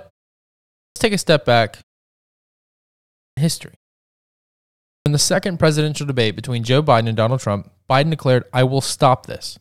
take a step back history. During the second presidential debate between Joe Biden and Donald Trump, Biden declared, I will stop this.